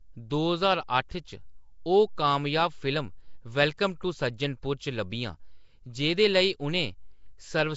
दो ज्हार अट्ठ च, ओह्‌‌ कामयाब फिल्म वेलकम टू सज्जनपुर च लब्भियां, जेह्‌दे लेई उʼनें